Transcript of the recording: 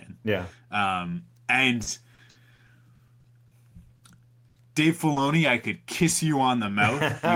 in. Yeah, um, and. Dave Filoni, I could kiss you on the mouth. you